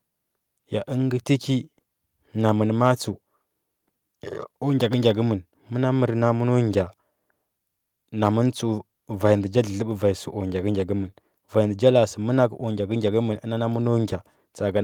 ya ən ngə tikə na mən ma. a tsəu ku gyakə gyakəmən məna mər na məno gya mnamə tsəu vanyi nɗə cha lələba va nya səu ku gyakə gyakəmən, va nyi nde nja la, a səu manak uku gyakəgyakəmən əna məno gya